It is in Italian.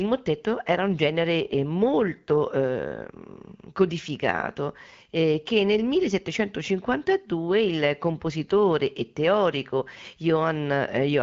mottetto era un genere eh, molto ehm, eh, codificato che nel 1752 il compositore e teorico Johann eh,